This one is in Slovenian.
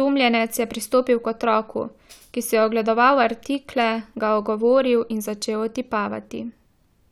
Osumljenec je pristopil k otroku, ki si je ogledoval artikle, ga ogovoril in začel otipavati.